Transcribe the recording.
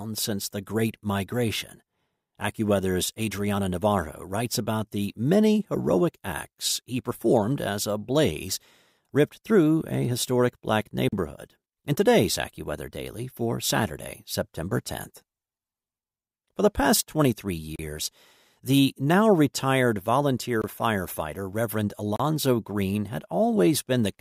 since the Great Migration. AccuWeather's Adriana Navarro writes about the many heroic acts he performed as a blaze ripped through a historic black neighborhood in today's AccuWeather Daily for Saturday, September 10th. For the past 23 years, the now retired volunteer firefighter, Reverend Alonzo Green, had always been the